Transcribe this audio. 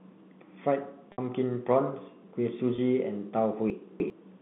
Fried Pumpkin Prawns Kuih Suji and Tau Huay